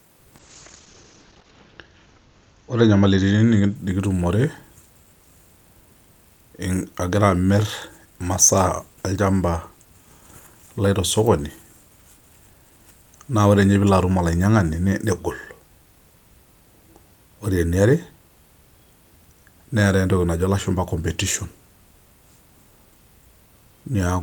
Ore nyamalitin nikitumore agira amir imasaa ainei tolchamba naa ore ninye pilo atum olainyangani negolu .Ore eniare neetae entoki najo lashumba competition niaku